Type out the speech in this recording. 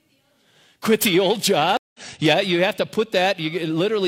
Quit the old job. Yeah, you have to put that. You literally